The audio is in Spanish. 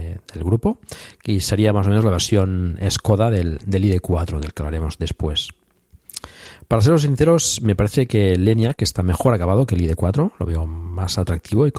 del grupo, y sería más o menos la versión Skoda del, del ID4, del que hablaremos después. Para seros sinceros, me parece que el ENIAC está mejor acabado que el ID4, lo veo más atractivo y